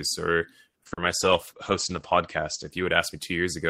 or for myself hosting a podcast. If you would ask me two years ago,